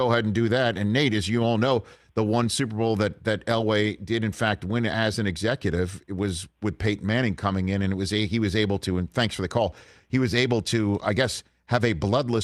go ahead and do that. And Nate, as you all know, the one Super Bowl that that Elway did in fact win as an executive it was with Peyton Manning coming in, and it was a, he was able to. And thanks for the call. He was able to, I guess, have a bloodless